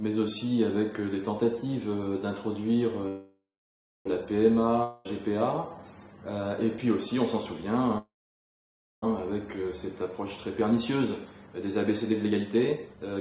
mais aussi avec euh, des tentatives euh, d'introduire la PMA, GPA, et puis aussi, on s'en souvient, hein, avec cette approche très pernicieuse des ABCD de l'égalité, euh,